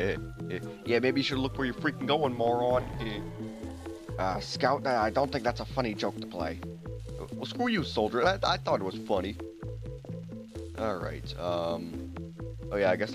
Yeah, yeah. Maybe you should look where you're freaking going, moron. Uh, uh Scout, I don't think that's a funny joke to play. Well, screw you, soldier. I, I thought it was funny. All right. Um, oh yeah, I guess